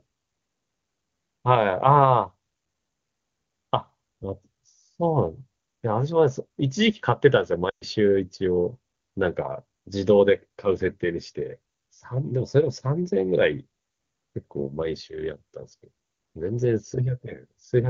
はい。ああ、あ、まそう。いや、私もです一時期買ってたんですよ。毎週一応。なんか、自動で買う設定にして。三でもそれでも3000円ぐらい結構毎週やったんですけど。全然数百円、数